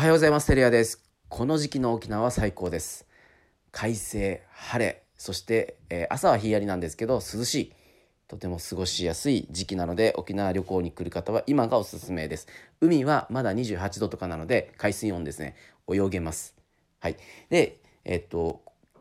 はようございます。テリアです。この時期の沖縄は最高です。快晴、晴れ、そして、えー、朝はひんやりなんですけど涼しい。とても過ごしやすい時期なので沖縄旅行に来る方は今がおすすめです。海はまだ28度とかなので海水温ですね。泳げます。はい。で、えっと、